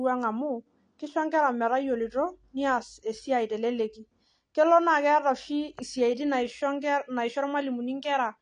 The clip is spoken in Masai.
ang amu kisho inkera matayiolito nias esiai teleleki kelo naa keeta oshi isiaitin naisho inke naisho irmalimuni inkera